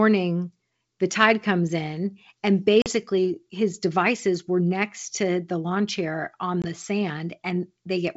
morning, the tide comes in and basically his devices were next to the lawn chair on the sand and they get